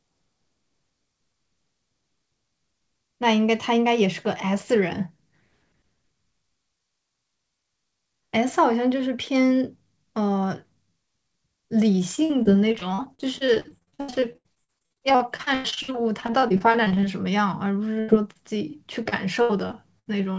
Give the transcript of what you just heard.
那应该他应该也是个 S 人，S 好像就是偏呃理性的那种，就是他是要看事物它到底发展成什么样，而不是说自己去感受的那种